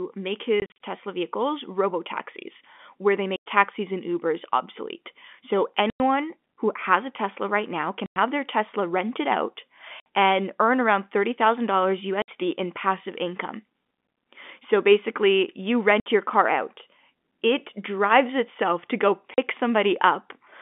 make his Tesla vehicles robo taxis, where they make taxis and Ubers obsolete. So anyone who has a Tesla right now can have their Tesla rented out and earn around $30,000 USD in passive income. So basically, you rent your car out it drives itself to go pick somebody up,